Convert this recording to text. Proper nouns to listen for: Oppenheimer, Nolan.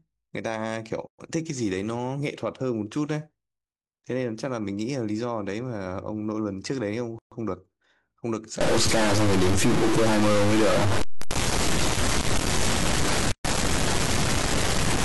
người ta kiểu thích cái gì đấy nó nghệ thuật hơn một chút đấy thế nên chắc là mình nghĩ là lý do đấy mà ông Nolan trước đấy ông không được không được giải Oscar xong rồi đến phim Oppenheimer ông mới được á